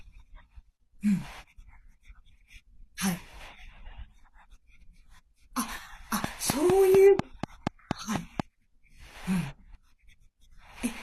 はい。あ、あ、そういう、はい。え、